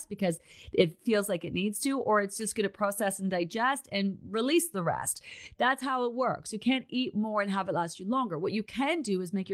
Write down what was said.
because it feels like it needs to, or it's just going to process and digest and release the rest. That's how it works. You can't eat more and have it last you longer. What you can do is make your